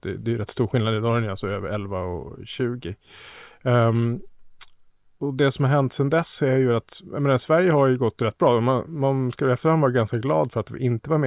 det, det, är rätt stor skillnad. Idag är den alltså över 11 och 20. Um, ehm, och det som har hänt sedan dess är ju att jag menar, Sverige har ju gått rätt bra. Man, man ska i efterhand vara ganska glad för att vi inte var med